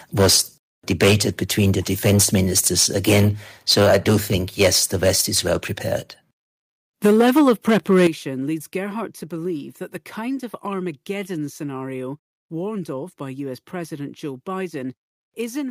was debated between the defense ministers again. So I do think, yes, the West is well prepared. The level of preparation leads Gerhard to believe that the kind of Armageddon scenario warned of by US President Joe Biden is in